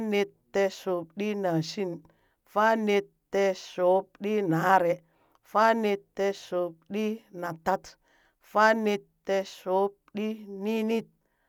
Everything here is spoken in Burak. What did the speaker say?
Faanetteeshubɗinashin, faanetteeshubɗinaree, faanetteeshubɗinatat, faanetteeshubɗininit,